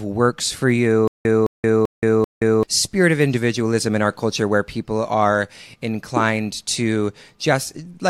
works for you. spirit of individualism in our culture where people are inclined to just